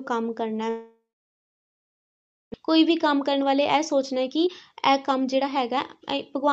ਕੰਮ ਕਰਨਾ ਹੈ ਕੋਈ ਵੀ ਕੰਮ ਕਰਨ ਵਾਲੇ ਇਹ ਸੋਚਣਾ ਕਿ ਇਹ ਕੰਮ ਜਿਹੜਾ ਹੈਗਾ ਭਗਵਾਨ